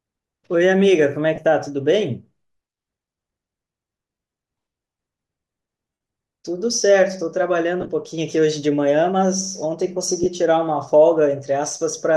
Oi, amiga, como é que tá? Tudo bem? Tudo certo, estou trabalhando um pouquinho aqui hoje de manhã, mas ontem consegui tirar uma folga, entre aspas,